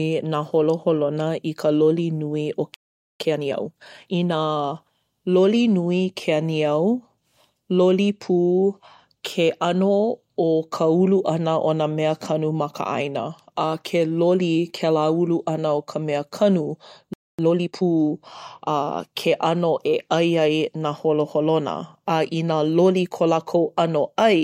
nā holoholona i ka loli nui o ke aniau. Inā loli nui ke aniau, loli pū ke ʻano o ka ulu ʻana o nā meakanu ma ka ʻāina. A ke loli kēlā ulu ʻana o ka meakanu, loli pū ʻā ke ʻano e ʻai ai nā holoholona. A inā loli ko lākou ʻano ʻai,